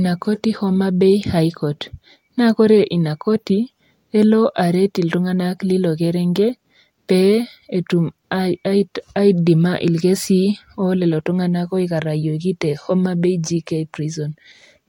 ina koti homa bay high court naa ore ina koti kelo aret iltunganak Lina kop lilo kerenket pee etum aadima ilkesii loolela tunganak aikarayioki